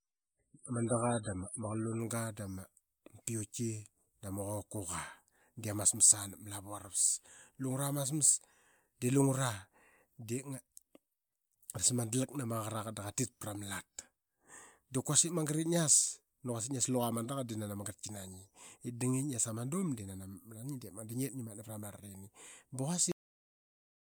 adaqa dama aqaluna dama apik dama qokoqa de ama smas aa navra ama lavu aravas. Lungra ma mes de lungra de ngarasamadlack nama qa qaraqa da qatok prama lat. Da nani quasik ngias luqa ma daqa de nani ama gatki na ngi ip dang i ngias ama dum de nani marlan ngi da ngi matna vrama rlatini. Ip ba kausik